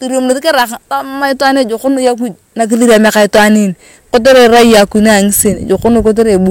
kiriamunoth karait ama itwaan ejok noi akuj nakitheremia ka itwaan ngoni kotere erai iyong akuj nangisien ejok eri kotere ibu